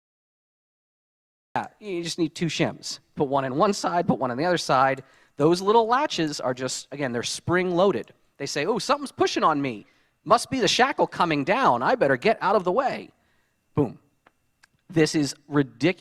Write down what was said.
Yeah, you just need two shims. Put one on one side, put one on the other side. Those little latches are just, again, they're spring loaded. They say, oh, something's pushing on me. Must be the shackle coming down. I better get out of the way. Boom. This is ridiculous